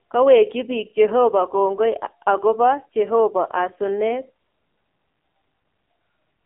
Kowekyi biik cheehoba koingoi ako lpo cheehoba asunet